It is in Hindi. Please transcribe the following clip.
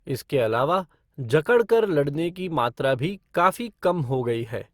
इसके अलावा, जकड़ कर लड़ने की मात्रा भी काफी कम हो गई है।